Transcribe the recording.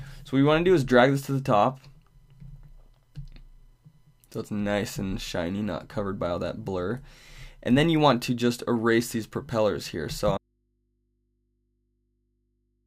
So what we want to do is drag this to the top. So it's nice and shiny, not covered by all that blur. And then you want to just erase these propellers here. So I'm